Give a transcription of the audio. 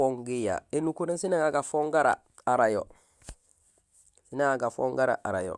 giya. Ēnukuréén sén éŋaar gafook gara rarayo, sin éŋaar gafooŋ gara arayo.